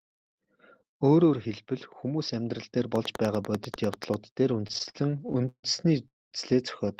Өөрөөр хэлбэл, хүмүүс амьдрал дээр болж байгаа бодтой явдлууд дээр үндэслэн үндэсний үзлээ зохиодог.